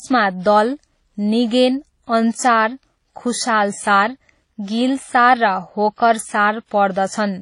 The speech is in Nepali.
जसमा दल, निगेन, अन्चार, खुसाल सार, गिल सार र होकरसार पर्दछन्।